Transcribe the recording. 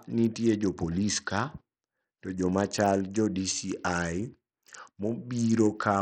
nitie jopolis ka, to jomachal joDCI mobiro kao